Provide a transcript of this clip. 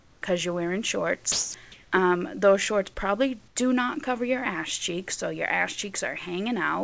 because you're wearing shorts. Um, those shorts probably do not cover your ass cheeks, so your ass cheeks are hanging out.